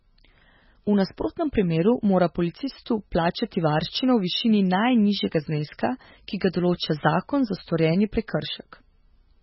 V nasprotnem primeru mora policistu plačati varščino v višini najnižjega zneska, ki ga določa zakon za storjeni prekršek.